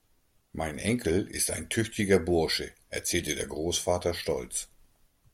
Mein Enkel ist ein tüchtiger Bursche, erzählte der Großvater stolz.